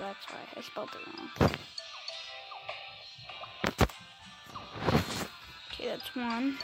that's why. I spelled it wrong. Okay, that's one.